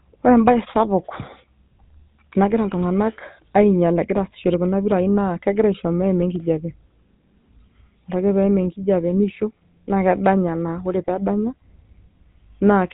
ore embaye sapuk nagira iltung'anak ainyial egira asishore kuna pirai naa kegira aisho meima enkijape ore ake peim enkijape niishop naa kedanya naaore pedanya naa